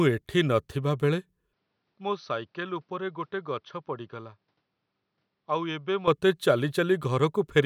ଏଠି ନଥିବା ବେଳେ ମୋ' ସାଇକେଲ ଉପରେ ଗୋଟେ ଗଛ ପଡ଼ିଗଲା, ଆଉ ଏବେ ମତେ ଚାଲି ଚାଲି ଘରକୁ